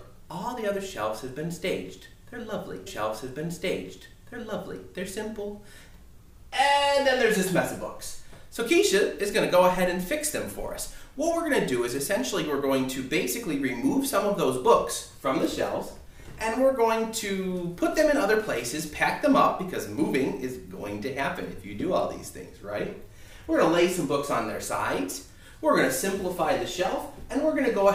all the other shelves have been staged. They're lovely, they're simple. And then there's this mess of books. So Keisha is going to go ahead and fix them for us. What we're going to do is essentially we're going to basically remove some of those books from the shelves and we're going to put them in other places, pack them up because moving is going to happen if you do all these things, right? We're going to lay some books on their sides. We're going to simplify the shelf and we're going to go